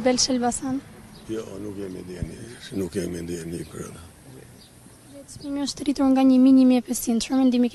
belë shëllbasan? Jo, nuk jemi ndjeni, nuk jemi ndjeni për edhe. Qmimi është rritur nga 1.500, që mendimi